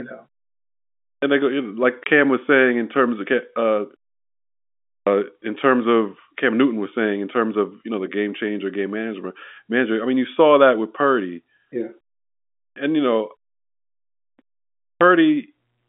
know and I go like Cam was saying in terms of uh, uh, in terms of Cam Newton was saying in terms of you know the game changer, game management manager. I mean, you saw that with Purdy. Yeah, and you know, you Purdy